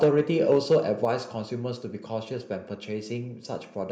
authority also advised consumers to be cautious when purchasing such products